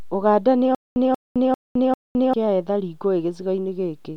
ũganda nĩo kĩa ethari ngũĩ gĩcigo-inĩ gĩkĩ